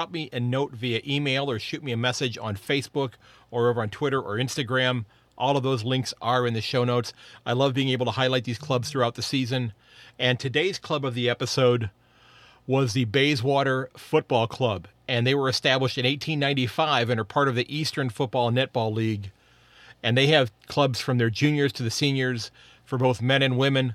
me a note via email or shoot me a message on Facebook or over on Twitter or Instagram. All of those links are in the show notes. I love being able to highlight these clubs throughout the season. And today's club of the episode was the Bayswater Football Club, and they were established in 1895 and are part of the Eastern Football Netball League. And they have clubs from their juniors to the seniors for both men and women.